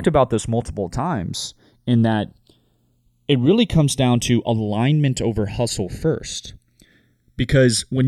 about this multiple times in that it really comes down to alignment over hustle first because when